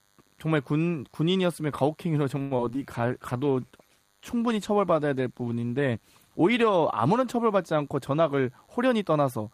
정말 군 군인이었으면 가혹행위로 정말 어디 가, 가도 충분히 처벌받아야 될 부분인데 오히려 아무런 처벌받지 않고 전학을 홀연히 떠나서